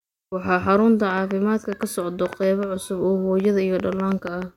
Waxaa xarunta caafimaadka ka socda qayb cusub oo hooyada iyo dhallaanka ah